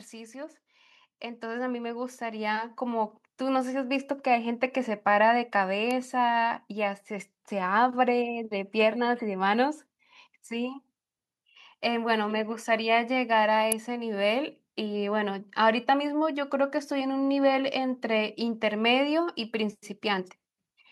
ejercicios. Entonces a mí me gustaría como... Tú no sé si has visto que hay gente que se para de cabeza y hace- se abre de piernas y de manos, ¿sí? Eh, bueno, me gustaría llegar a ese nivel y bueno, ahorita mismo yo creo que estoy en un nivel entre intermedio y principiante.